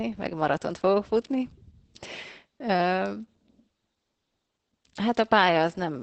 meg maratont fogok futni. Ö, hát a pálya az nem,